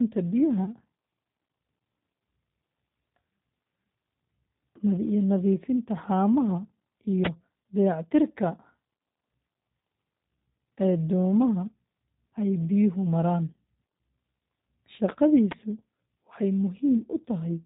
nadiifinta haamaha, iyo dayactirka dhuumaha ay biyuhu maraan. Shaqadiisu waxay muhiim u tahay